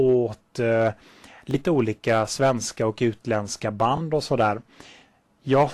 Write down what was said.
åt eh, lite olika svenska och utländska band och sådär. Jag